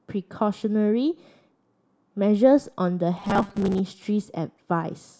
precautionary measures on the Ministry's